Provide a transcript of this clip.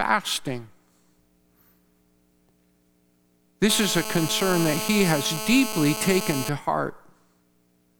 fasting. This is a concern that he has deeply taken to heart.